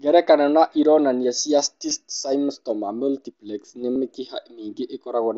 Ngerekano na ironania cia steatocystoma multiplex nĩ ta mĩkiha mĩingĩ ĩkoragwo